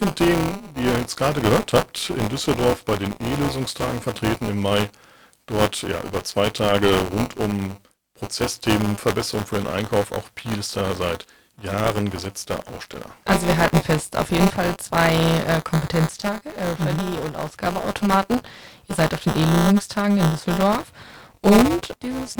den Themen, die ihr jetzt gerade gehört habt, in Düsseldorf bei den E-Lösungstagen vertreten im Mai. Dort ja über zwei Tage rund um Prozessthemen, Verbesserung für den Einkauf. Auch Peel ist da seit Jahren gesetzter Aussteller. Also wir halten fest, auf jeden Fall zwei äh, Kompetenztage, RFID mhm. und Ausgabeautomaten. Ihr seid auf den E-Lösungstagen in Düsseldorf und dieses